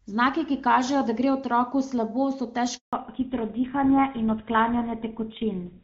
Znaki, ki kažejo, da gre otroku slabo, so težko hitro dihanje in odklanjanje tekočin.